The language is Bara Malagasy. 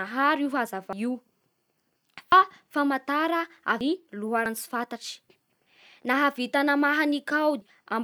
io hàzavà io fa famantara avy amin'ny loharano tsy fantatsy. Nahavita namaha ny kaody